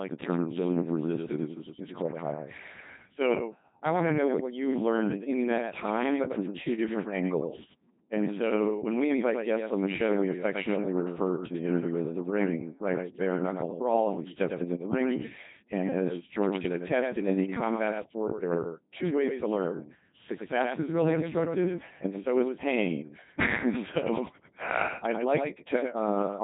like the term zone of resistance is, is quite high. So I want to know what you've learned in that time, but from two different angles. And so when we invite guests on the show, we affectionately refer to the interview as the ring, right? It's bare knuckle brawl. You've stepped into the mm-hmm. ring. And as George can attest, in any combat sport, there are two ways to learn success is really instructive, and so is pain. so I'd like to uh,